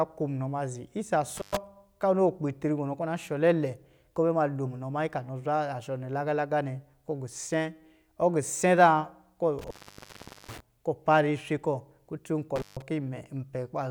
isa sɔ kɔ̄ ɔ ni a kpiitri gɔnɔ kɔ̄ ɔ na shɔ lɛlɛ kɔ̄ ɔ bɛ ma lo munɔ mannyi kɔ̄ anɔ zwa asɔ ni laga laga nɛ kɔ̄ ɔ gisɛ̄ ɔgisɛ̄ zā kɔ̄ kɔ̄ ɔ fara iswe kɔ̄ kutun a nkɔlɔ kɔ̄ imɛ n pɛ kɔ̄ ba